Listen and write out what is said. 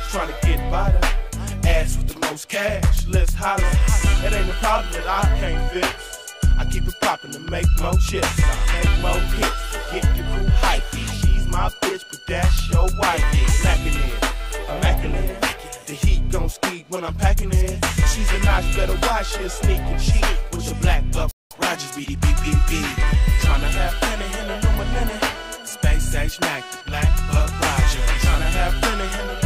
trying to get by the ass with the most cash. Let's holler. It ain't a problem that I can't fix. I keep it popping to make more chips, make more hits, get your crew hype. She's my bitch, but that's your wife packing it. The heat gon' steep when I'm packing it. She's a notch, better watch her sneak and cheat. With your black buck Rogers, BDBBB. Tryna have plenty in the new millennium. Space Age Mac, the black buck Roger. Tryna have plenty in the new